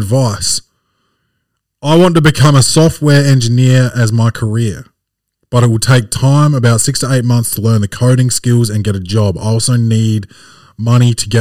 advice. I want to become a software engineer as my career, but it will take time about six to eight months to learn the coding skills and get a job. I also need money to get